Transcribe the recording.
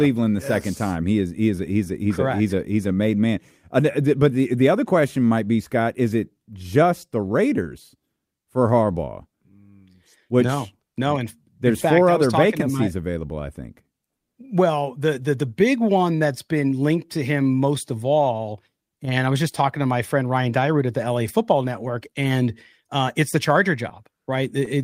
Cleveland the yes. second time. He is. He is. A, he's. A, he's. A, he's a. He's a made man. Uh, th- but the the other question might be, Scott, is it just the Raiders for Harbaugh? Mm. Which no, no, and there's fact, four other vacancies my, available. I think well, the the the big one that's been linked to him most of all, and I was just talking to my friend Ryan Dyrud at the LA Football Network, and uh, it's the Charger job, right? It,